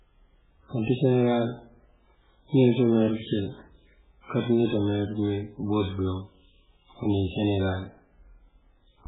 Upën ţí senegal, njí mosariliţ pëcëli. Njí káţa mee mëboos mëloŋ upëni senegal.